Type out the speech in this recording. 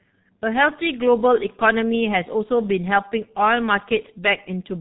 a healthy global economy has also been helping oil markets back into